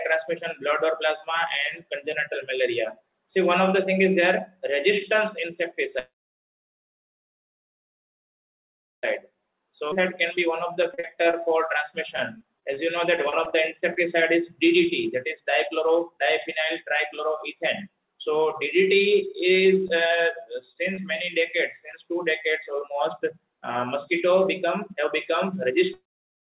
transmission, blood or plasma, and congenital malaria. See, one of the thing is there resistance insecticide. So insecticide can be one of the factor for transmission. As you know that one of the insecticide is DDT, that is dichloro, diphenyl trichloroethane. So DDT is uh, since many decades, since two decades almost, uh, mosquito become have become resistant